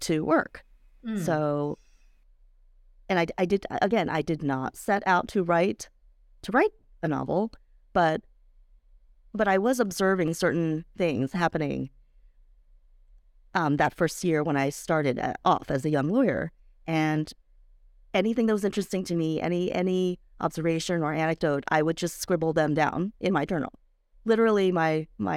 to work. Mm. So, and I, I did, again, I did not set out to write to write a novel, but but I was observing certain things happening um, that first year when I started uh, off as a young lawyer, and anything that was interesting to me, any any observation or anecdote, I would just scribble them down in my journal. Literally, my my